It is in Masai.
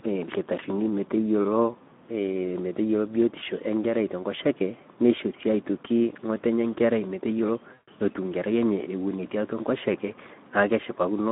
lkitarini meteyielo, meteyielo biotisho e nkerrai te nkosheke. Neishoo sii aitoki ng'otenye nkerrai meteiyelo natuu nkerrai enye wueni etii atua nkosheke. Naa keshipakino